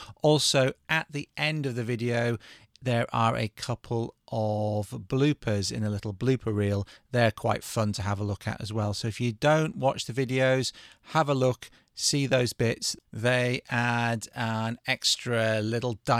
Also, at the end of the video there are a couple of bloopers in a little blooper reel. They're quite fun to have a look at as well. So if you don't watch the videos, have a look, see those bits. They add an extra little